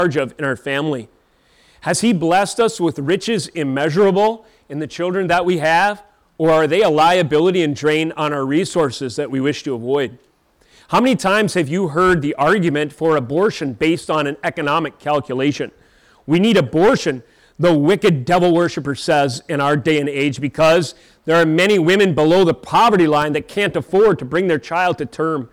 of in our family. Has He blessed us with riches immeasurable in the children that we have? Or are they a liability and drain on our resources that we wish to avoid? How many times have you heard the argument for abortion based on an economic calculation? We need abortion, the wicked devil worshiper says in our day and age, because there are many women below the poverty line that can't afford to bring their child to term.